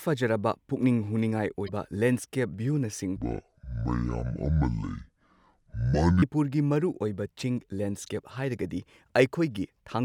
ꯐꯖꯔꯕ ꯄꯨꯛꯅꯤꯡ ꯍꯨꯅꯤꯡꯉꯥꯏ ꯑꯣꯏꯔꯕ ꯂꯦꯟꯁ꯭ꯀꯦꯞ ꯚ꯭ꯌꯨꯅꯆꯤꯡꯕ ꯃꯌꯥꯝ ꯑꯃ ꯂꯩ ꯃꯅꯤꯄꯨꯔꯒꯤ ꯃꯔꯨꯑꯣꯏꯕ ꯆꯤꯡ ꯂꯦꯟꯁ꯭ꯀꯦꯞ ꯍꯥꯏꯔꯒꯗꯤ ꯑꯩꯈꯣꯏꯒꯤ